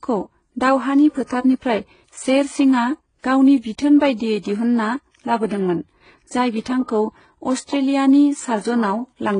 दावहानि फोथारनिफ्राय शेर सिंहआ गावनि बिथोन बाइदियै दिहुनना लाबोदोंमोन, जाय बिथांखौ अस्ट्रेलियानि सार्जननाव